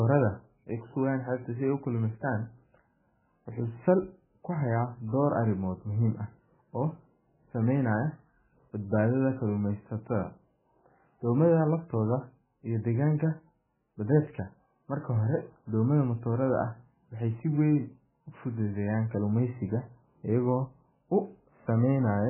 doraada ee ku sugan qeebta waxuu san dor arimood oo muhiim ah sameynayo kalumesataada, marka hore domamka matoradha ah waxee si weyn iyago same